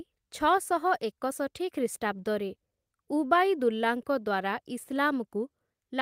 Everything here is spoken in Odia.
ଛଅଶହ ଏକଷଠି ଖ୍ରୀଷ୍ଟାବ୍ଦରେ ଉବାଇଦୁଲ୍ଲାଙ୍କ ଦ୍ୱାରା ଇସ୍‌ଲାମକୁ